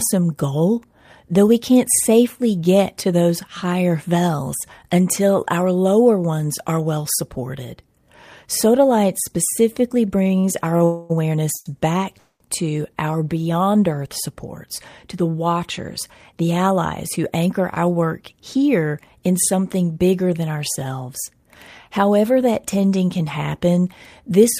awesome goal, though we can't safely get to those higher Vels until our lower ones are well supported. Sodalite specifically brings our awareness back to our beyond earth supports, to the watchers, the allies who anchor our work here in something bigger than ourselves. However, that tending can happen, this